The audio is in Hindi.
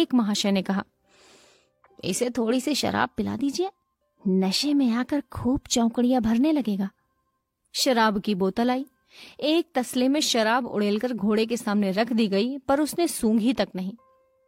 एक महाशय ने कहा इसे थोड़ी सी शराब पिला दीजिए नशे में आकर खूब चौकड़ियां भरने लगेगा शराब की बोतल आई एक तस्ले में शराब उड़ेलकर घोड़े के सामने रख दी गई पर उसने सूंघी तक नहीं